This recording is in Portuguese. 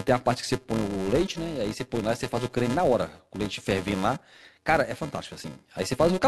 tem a parte que você põe o leite, né? Aí você põe lá e você faz o creme na hora, com o leite fervendo lá. Cara, é fantástico, assim. Aí você faz o